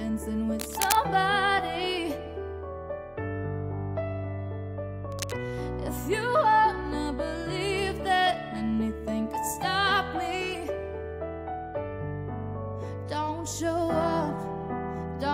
dancing with somebody, if you wanna believe that anything could stop me, don't show up.